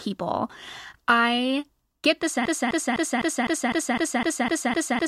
people. I get the sense